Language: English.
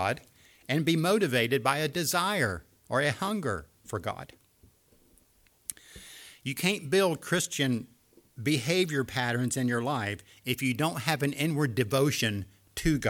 God, and be motivated by a desire or a hunger for God. You can't build Christian behavior patterns in your life if you don't have an inward devotion to